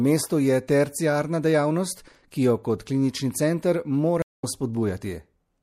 mestu je terciarna dejavnost, ki jo kot klinični center moramo spodbujati.